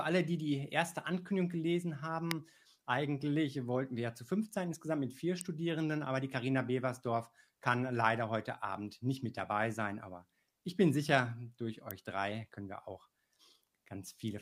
alle, die die erste Ankündigung gelesen haben, eigentlich wollten wir ja zu fünf sein insgesamt mit vier Studierenden, aber die Karina Beversdorf kann leider heute Abend nicht mit dabei sein. Aber ich bin sicher, durch euch drei können wir auch ganz viele